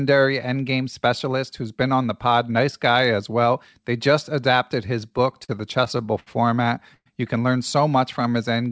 legendary endgame specialist who's been on the pod, nice guy as well. They just adapted his book to the chessable format. You can learn so much from his